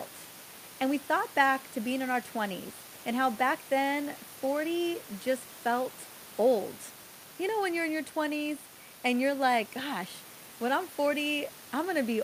felt. And we thought back to being in our 20s and how back then 40 just felt old. You know, when you're in your 20s and you're like, gosh, when I'm 40, I'm going to be